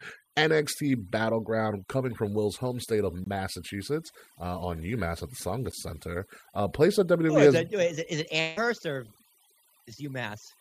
NXT Battleground, coming from Will's home state of Massachusetts, uh, on UMass at the Tsongas Center, uh, place that WWE. Ooh, is, has, it, is it Amherst or? is UMass.